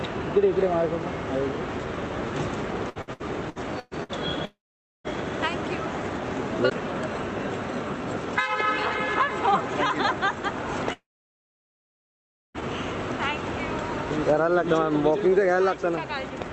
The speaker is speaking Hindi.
इकडे इकडे माझ्यासोबत करायला लागतं वॉकिंग तर घ्यायला लागतं ना